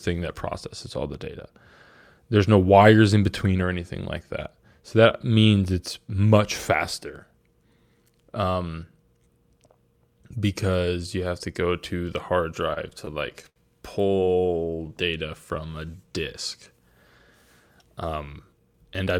thing that processes all the data. There's no wires in between or anything like that. So that means it's much faster. Um, because you have to go to the hard drive to like pull data from a disk. Um, and I